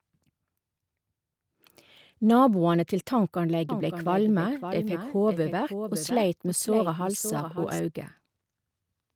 Naboane til tankanlegget blei kvalme, dei fekk hovudverk og sleit med såre halsar og auge.